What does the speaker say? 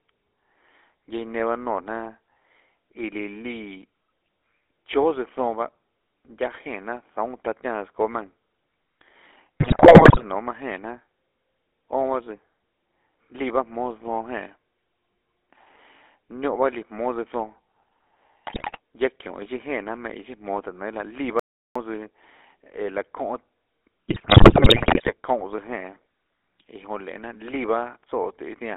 líã jmóâs zoønã guiaâ çiónhå iã siâ jenè jnanà menê siâ jmonå táhå nénâ laã líã bahâ jmóâs tsøã õå laã çóhã iã jmonå tsùà meinhâ søã çoúnhã tsøã jenè iã jonã lehê jnanà líã bahâ tsoè tùhå chiâ